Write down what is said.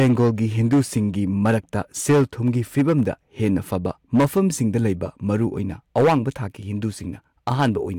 ꯕꯦꯡꯒꯣꯜꯒꯤ ꯍꯤꯟꯗꯨꯁꯤꯡꯒꯤ ꯃꯔꯛꯇ ꯁꯦꯜ ꯊꯨꯝꯒꯤ ꯐꯤꯚꯝꯗ ꯍꯦꯟꯅ ꯐꯕ ꯃꯐꯝꯁꯤꯡꯗ ꯂꯩꯕ ꯃꯔꯨꯑꯣꯏꯅ ꯑꯋꯥꯡꯕ ꯊꯥꯛꯀꯤ ꯍꯤꯟꯗꯨꯁꯤꯡꯅ ꯑꯍꯥꯟꯕ ꯑꯣꯏꯅ